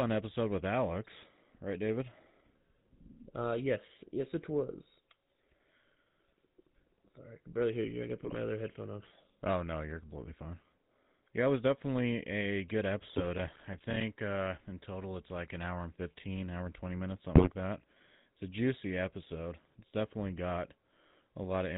fun episode with Alex, right, David? Uh, yes, yes, it was. Sorry, I can barely hear you. I gotta put my other headphone on. Oh no, you're completely fine. Yeah, it was definitely a good episode. I, think uh, in total it's like an hour and fifteen, hour and twenty minutes, something like that. It's a juicy episode. It's definitely got a lot of